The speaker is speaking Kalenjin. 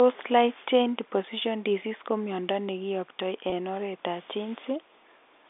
Tos light chain deposition disease ko miondop nekiyoptoi eng' oretab genes?